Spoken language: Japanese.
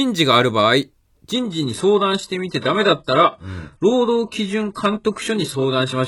人事がある場合、人事に相談してみてダメだったら、うん、労働基準監督署に相談しま